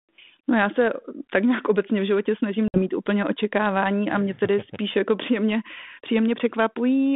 No já se tak nějak obecně v životě snažím nemít úplně očekávání a mě tedy spíš jako příjemně, příjemně překvapují.